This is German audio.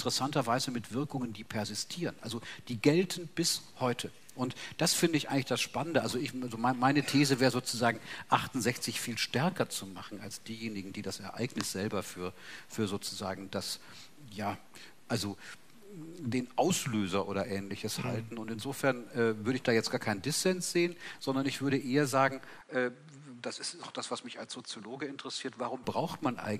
interessanterweise mit Wirkungen, die persistieren, also die gelten bis heute. Und das finde ich eigentlich das Spannende. Also, ich, also meine These wäre sozusagen, 68 viel stärker zu machen als diejenigen, die das Ereignis selber für, für sozusagen das, ja, also den Auslöser oder ähnliches mhm. halten. Und insofern äh, würde ich da jetzt gar keinen Dissens sehen, sondern ich würde eher sagen, äh, das ist auch das, was mich als Soziologe interessiert, warum braucht man